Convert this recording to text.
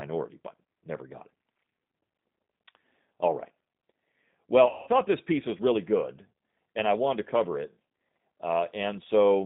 minority, but never got it. All right. Well, thought this piece was really good, and I wanted to cover it. Uh, and so,